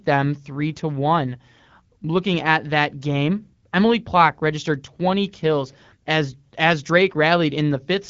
them 3-1. Looking at that game, Emily Plock registered 20 kills as as Drake rallied in the fifth